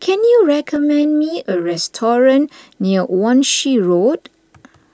can you recommend me a restaurant near Wan Shih Road